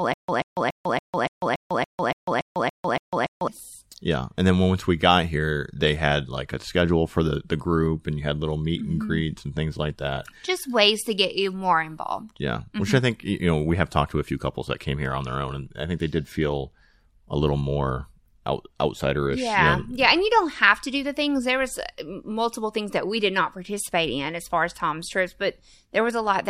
nice. Yeah. And then once we got here, they had like a schedule for the, the group and you had little meet and mm-hmm. greets and things like that. Just ways to get you more involved. Yeah. Mm-hmm. Which I think, you know, we have talked to a few couples that came here on their own and I think they did feel a little more out, outsiderish. Yeah. You know? Yeah. And you don't have to do the things. There was uh, multiple things that we did not participate in as far as Tom's trips, but there was a lot